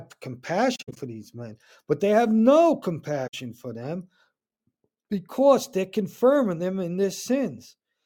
have compassion for these men, but they have no compassion for them because they're confirming them in their sins.